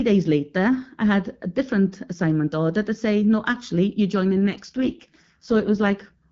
days later i had a different assignment order to say no actually you're joining next week so it was like